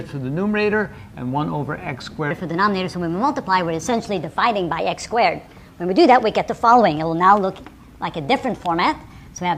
for the numerator and 1 over x squared for the denominator. So when we multiply, we're essentially dividing by x squared. When we do that, we get the following. It will now look like a different format. So we have